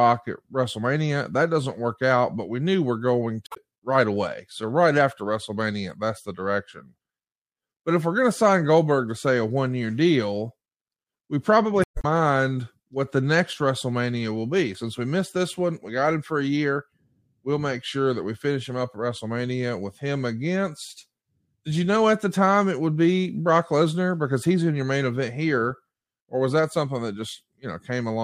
Rock at WrestleMania, that doesn't work out, but we knew we're going right away. So right after WrestleMania, that's the direction. But if we're going to sign Goldberg to say a one-year deal, we probably mind what the next WrestleMania will be. Since we missed this one, we got him for a year. We'll make sure that we finish him up at WrestleMania with him against. Did you know at the time it would be Brock Lesnar because he's in your main event here, or was that something that just you know came along